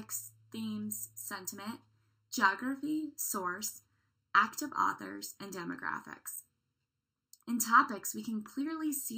themes, sentiment, geography, source, active authors, and demographics. In topics, we can clearly see